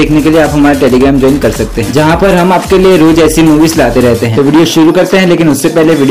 देखने के लिए आप हमारा टेलीग्राम ज्वाइन कर सकते हैं जहाँ पर हम आपके लिए रोज ऐसी मूवीज़ लाते रहते हैं तो वीडियो शुरू करते हैं लेकिन उससे पहले वीडियो